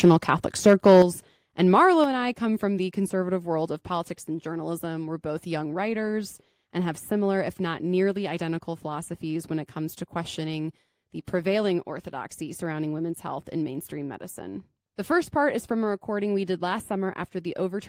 Catholic circles. And Marlo and I come from the conservative world of politics and journalism. We're both young writers and have similar, if not nearly identical, philosophies when it comes to questioning the prevailing orthodoxy surrounding women's health in mainstream medicine. The first part is from a recording we did last summer after the overturning